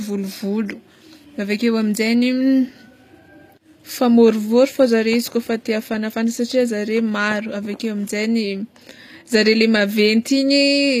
volovolony aveke amizegny famôrovôro fô zareo izy kôfa te hafanafana satria zare maro, aveke aminjegny zareo le maventy igny